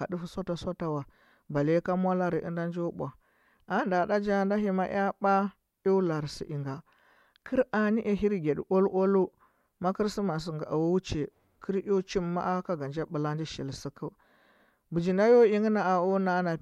udufu suta suta wa banti ka mdarɚ nda njo mbwa. A mda ɗa ja nda hɚma ea mbea eo lar sɚ inga kɚrɚ nɚ ea hirgy ɗi o al oaluɚ ma chrismasu o wuchiya kar eo chi ma. a ka ga ja ɓelaɗi shili sɚku bɚgi nda yo i ngɚ na, a ku na, a na